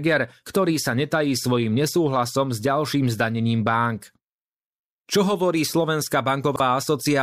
Heger, ktorý sa netají svojim nesúhlasom s ďalším zdanením bank. Čo hovorí Slovenská banková